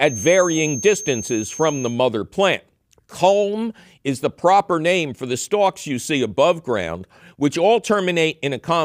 at varying distances from the mother plant. Culm is the proper name for the stalks you see above ground, which all terminate in a common